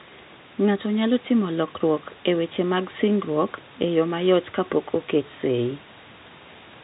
Ng'ato nyalo timo lokruok e weche mag singruok e yo mayot kapok oket sei.